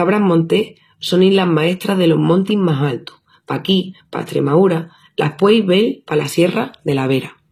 cabras montés sonin las maestras delos montis más altus. Paquí pa Estremaúra las pueis vel palas sierras dela Vera.